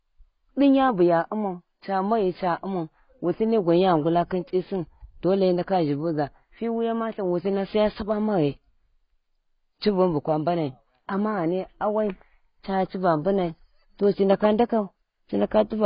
din yani buya umau ca maghi ca ummau wulthi gwan ya nahau tiwuya ma lhin wulthun sai ya sapa maghai cu uun bakwa mbanai amma ghani anwai ca civa mbanai to ci ndaka ndakau ci ndaka civa